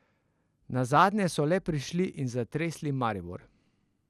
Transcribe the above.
Nazadnje so le prišli in zatresli Maribor.